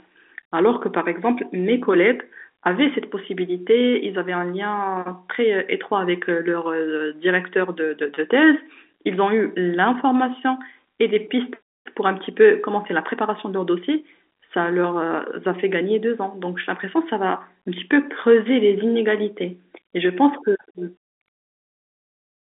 Alors que, par exemple, mes collègues avaient cette possibilité, ils avaient un lien très euh, étroit avec euh, leur euh, directeur de, de- de thèse, ils ont eu l'information et des pistes pour un petit peu commencer la préparation de leur dossier. Ça leur euh, a fait gagner deux ans. Donc, j'ai l'impression que ça va un petit peu creuser les inégalités. Et je pense que